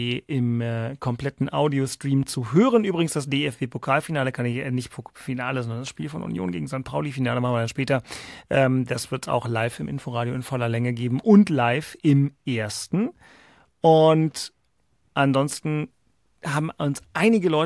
im äh, kompletten Audiostream zu hören. Übrigens das DFB-Pokalfinale kann ich äh, nicht Finale, sondern das Spiel von Union gegen St. Pauli. Finale machen wir dann später. Ähm, das wird es auch live im Inforadio in voller Länge geben und live im ersten. Und ansonsten haben uns einige Leute,